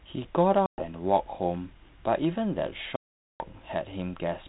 he got out and walked home but even that short had him gasping